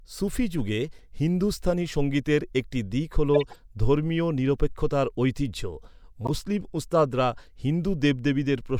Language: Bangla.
সুফি যুগে হিন্দুস্থানি সঙ্গীতের একটি দিক হল ধর্মীয় নিরপেক্ষতার ঐতিহ্য, মুসলিম উস্তাদরা হিন্দু দেবদেবীদের